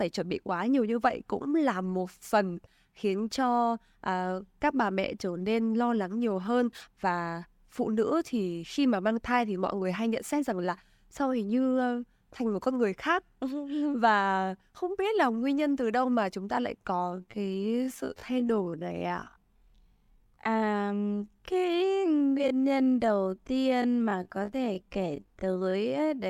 chuẩn bị quá nhiều như vậy cũng là một phần khiến cho à, các bà mẹ trở nên lo lắng nhiều hơn và phụ nữ thì khi mà mang thai thì mọi người hay nhận xét rằng là sao hình như thành một con người khác và không biết là nguyên nhân từ đâu mà chúng ta lại có cái sự thay đổi này ạ? À, cái nguyên nhân đầu tiên mà có thể kể tới